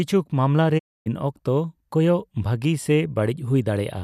ᱠᱤᱪᱷᱩᱠ ᱢᱟᱢᱞᱟ ᱨᱮ, ᱫᱤᱱ ᱚᱠᱛᱚ ᱠᱚᱭᱚᱜ ᱵᱷᱟ, ᱜᱤ ᱥᱮ ᱵᱟᱹᱲᱤᱡ ᱦᱩᱭ ᱫᱟᱲᱽᱮᱭᱟᱜᱼᱟ